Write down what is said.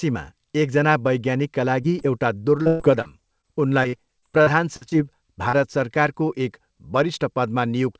एकजना वैज्ञानिकका लागि एउटा दुर्लभ कदम, उनलाई प्रधान सचिव, भारत सरकारको एक वरिष्ठ पदमा नियुक्त